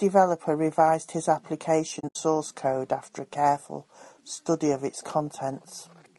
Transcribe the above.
developer revised his application source code after a careful study of its contents.